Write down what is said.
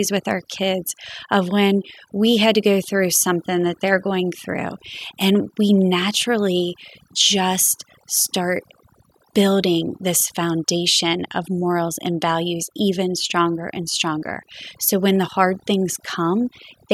with our kids of when we had to go through something that they're going through. And we naturally just start building this foundation of morals and values even stronger and stronger. So when the hard things come,